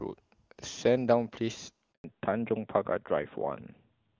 Road Sandown Place and Tanjong Pagar Drive one